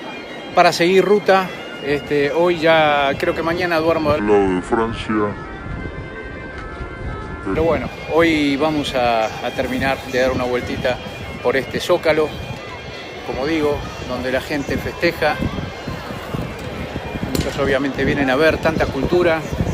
Para seguir ruta, este, hoy ya, creo que mañana duermo del lado de Francia. Pero bueno, hoy vamos a, a terminar de dar una vueltita por este zócalo, como digo, donde la gente festeja. Muchos obviamente vienen a ver tanta cultura,